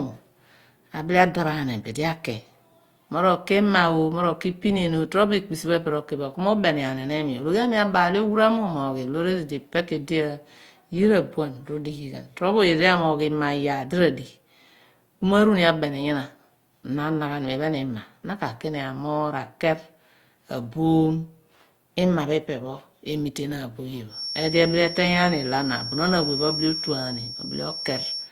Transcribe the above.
abile adaph aani buli aki. Mo ro ki ima ooh mo pinieeny ooh, torobo ekpisi lo ro ki bu ku mu ubem aani mo imi ologhi aami abaal li owara amuum oghi losi eg di ipe ku idi uira abuan rodighi ghan. Torobo oye di amoogh iyaar lo radighi ku ma beni aani nyina ku na anaghan mo iphem ima pho ipe phe emirenaan bo oye pho eedi ebile ereeny aani elo ana abunon, awe abile otu aani obile oker.